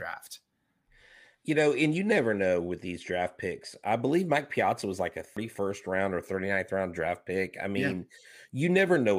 draft. You know, and you never know with these draft picks. I believe Mike Piazza was like a 31st round or 39th round draft pick. I mean, yeah. you never know